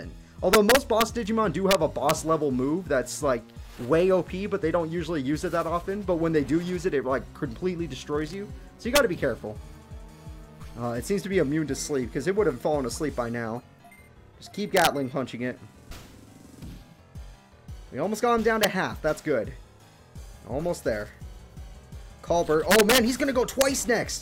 Although most boss Digimon do have a boss-level move that's, like, way OP, but they don't usually use it that often. But when they do use it, it, like, completely destroys you. So you gotta be careful. Uh, it seems to be immune to sleep, because it would have fallen asleep by now. Just keep Gatling punching it. We almost got him down to half. That's good. Almost there. Culver. Oh, man, he's going to go twice next.